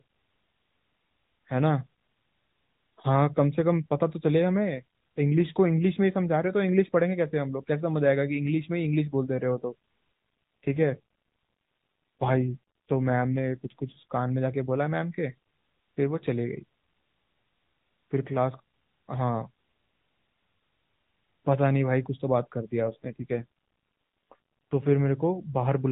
है ना हाँ कम से कम पता तो चले हमें इंग्लिश को इंग्लिश में ही समझा रहे हो तो इंग्लिश पढ़ेंगे कैसे हम लोग कैसे समझ आएगा कि इंग्लिश में ही इंग्लिश बोल दे रहे हो तो ठीक है भाई तो मैम ने कुछ कुछ कान में जाके बोला मैम के फिर वो चली गई फिर क्लास हाँ पता नहीं भाई कुछ तो बात कर दिया उसने ठीक है तो फिर मेरे को बाहर